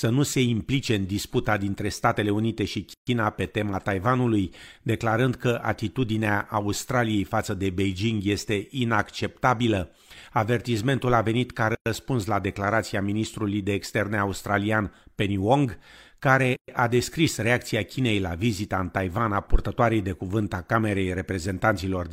să nu se implice în disputa dintre Statele Unite și China pe tema Taiwanului, declarând că atitudinea Australiei față de Beijing este inacceptabilă. Avertismentul a venit ca răspuns la declarația ministrului de externe australian Penny Wong, care a descris reacția Chinei la vizita în Taiwan a purtătoarei de cuvânt a Camerei Reprezentanților